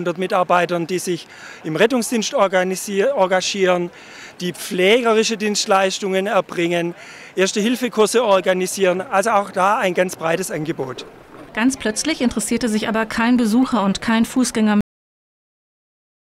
Mitarbeitern, die sich im Rettungsdienst engagieren, die pflegerische Dienstleistungen erbringen, Erste-Hilfe-Kurse organisieren. Also auch da ein ganz breites Angebot. Ganz plötzlich interessierte sich aber kein Besucher und kein Fußgänger mehr